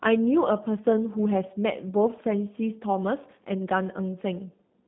i knew a person who has met both Francis Thomas and Gan Eng Seng